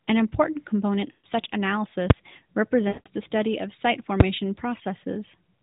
An important component such analyses represents the study of site formation processes.